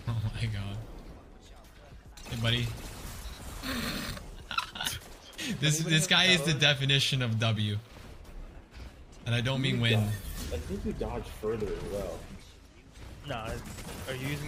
Oh my god. Hey, buddy. this this guy is the definition of W. And I don't mean when. I think you dodge further as well. Nah, are you using